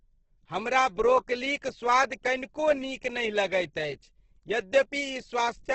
हमरा ब्रोकलीक स्वाद कनिको नीक नहि लगैत अछि यद्यपि ई स्वास्थ्यक